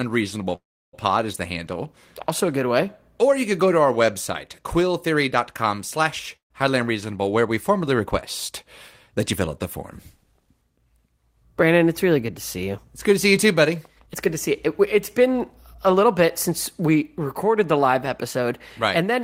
unreasonablepod is the handle. Also a good way. Or you could go to our website, quilltheory.com slash highlyunreasonable, where we formally request that you fill out the form. Brandon, it's really good to see you. It's good to see you too, buddy. It's good to see. You. It, it's been a little bit since we recorded the live episode. Right. And then